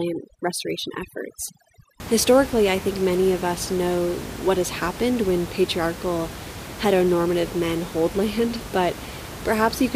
land restoration efforts. Historically, I think many of us know what has happened when patriarchal, heteronormative men hold land, but perhaps you